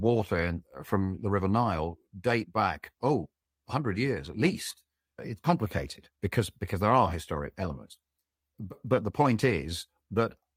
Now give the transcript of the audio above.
water in, from the River Nile date back, oh, 100 years at least. It's complicated because, because there are historic elements. B- but the point is that